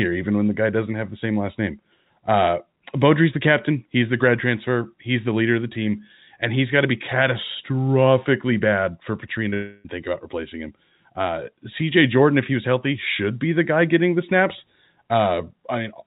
here, even when the guy doesn't have the same last name. Uh, Beaudry's the captain. He's the grad transfer. He's the leader of the team. And he's got to be catastrophically bad for Petrino think about replacing him. Uh, CJ Jordan, if he was healthy, should be the guy getting the snaps. Uh, I mean,